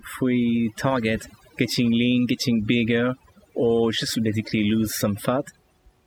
free target, getting lean, getting bigger, or just basically lose some fat.